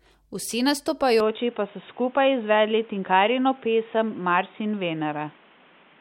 Vsi nastopajoči pa so skupaj izvedli Tinkarino pesem Mars in Venera.